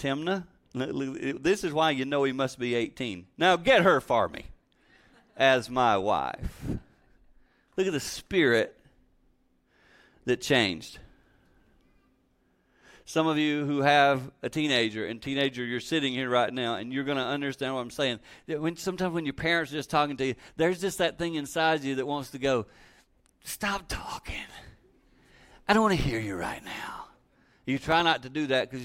Timnah. This is why you know he must be 18. Now get her for me as my wife. Look at the spirit that changed. Some of you who have a teenager, and teenager, you're sitting here right now, and you're going to understand what I'm saying. That when sometimes when your parents are just talking to you, there's just that thing inside you that wants to go, "Stop talking. I don't want to hear you right now." You try not to do that because